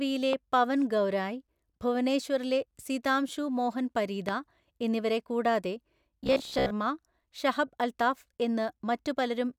പവന്‍ ഗൗരായി, ഭുവനേശ്വറിലെ സിതാംശു മോഹന്‍ പരീദാ എന്നിവരെ കൂടാതെ യശ് ശര്‍മ്മാ, ഷഹബ് അല്‍ത്താഫ് എന്നു മറ്റു പലരും